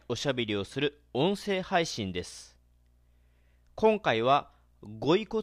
おしゃべりをする音声配信です。今回は、ご遺骨